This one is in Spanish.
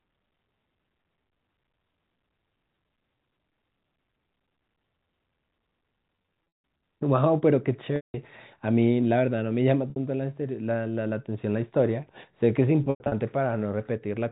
Wow, pero qué chévere. A mí, la verdad, no me llama tanto la, histori- la, la- la atención la historia. Sé que es importante para no repetirla,